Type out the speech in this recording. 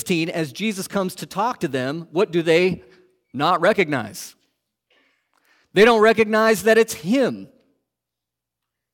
16, as Jesus comes to talk to them, what do they not recognize? They don't recognize that it's Him.